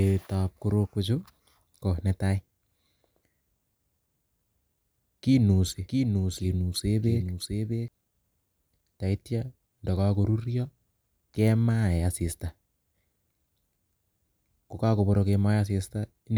Chopet ap.korokwek chuuu kinusii kinuseee peeek kokakoporok